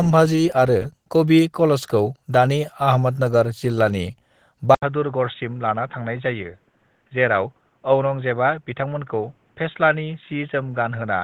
संभाजी आरो कवि कलशखौ दानि अहमदनगर जिल्लानि बहादुरगढ़सिम लाना थांनाय जायो, जेराव औरंगजेबआ बिथांमोनखौ फेस्लानि सि-जोम गानहोना